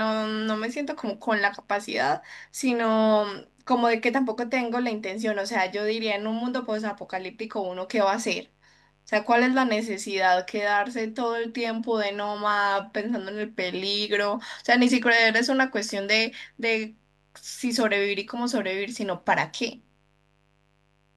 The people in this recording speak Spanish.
no, no me siento como con la capacidad, sino como de que tampoco tengo la intención. O sea, yo diría en un mundo posapocalíptico, ¿uno qué va a hacer? O sea, ¿cuál es la necesidad? Quedarse todo el tiempo de nómada pensando en el peligro. O sea, ni siquiera es una cuestión de, de si sobrevivir y cómo sobrevivir, sino para qué.